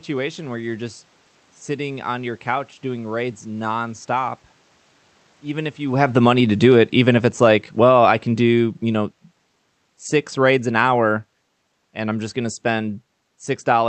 situation where you're just sitting on your couch doing raids nonstop even if you have the money to do it, even if it's like, well, I can do, you know, six raids an hour and I'm just going to spend $6, $6,